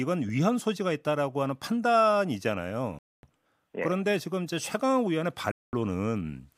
이건 위헌 소지가 있다라고 하는 판단이잖아요. 예. 그런데 지금 이제 최강욱 의원의 반론은